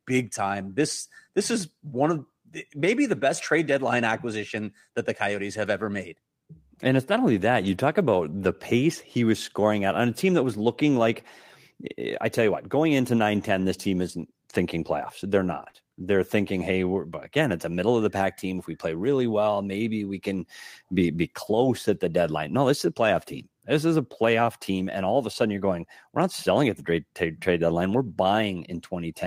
big time. This this is one of maybe the best trade deadline acquisition that the Coyotes have ever made. And it's not only that, you talk about the pace he was scoring at on a team that was looking like I tell you what, going into 9-10, this team isn't thinking playoffs. They're not. They're thinking, hey, we're but again, it's a middle of the pack team. If we play really well, maybe we can be be close at the deadline. No, this is a playoff team. This is a playoff team, and all of a sudden you're going, we're not selling at the trade, trade deadline, we're buying in 2010.